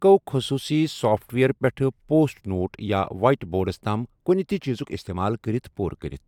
ہٮ۪کَو خصوٗصی software پٮ۪ٹھٕ پوسٹ نوٹ یا وائٹ بورڈَس تام کُنہِ تہِ چیزُک استعمال کٔرِتھ پوٗرٕ کٔرِتھ۔